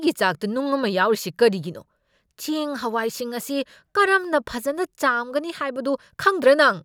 ꯆꯥꯛꯇ ꯅꯨꯡ ꯑꯃ ꯌꯥꯎꯔꯤꯁꯤ ꯀꯔꯤꯒꯤꯅꯣ? ꯆꯦꯡ ꯍꯋꯥꯏꯁꯤꯡ ꯑꯁꯤ ꯀꯔꯝꯅ ꯐꯖꯅ ꯆꯥꯝꯒꯅꯤ ꯍꯥꯏꯕꯗꯨ ꯈꯪꯗ꯭ꯔꯥ ꯅꯪ?